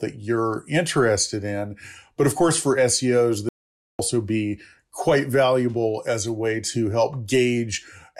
that you're interested in. But of course, for SEOs, this also be quite valuable as a way to help gauge